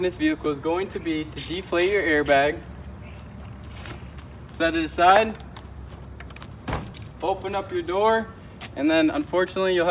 this vehicle is going to be to deflate your airbag set it aside, open up your door, and then unfortunately you'll